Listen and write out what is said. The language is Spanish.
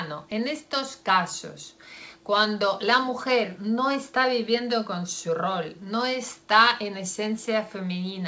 en estos casos, cuando la mujer no está viviendo con su rol, no está en esencia femenina,